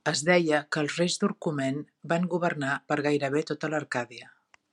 Es deia que els reis d'Orcomen van governar per gairebé tota l'Arcàdia.